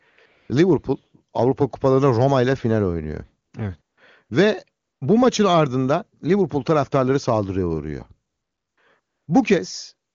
Liverpool Avrupa Kupalarında Roma ile final oynuyor. Evet. Ve bu maçın ardından Liverpool taraftarları saldırıya uğruyor. Bu kez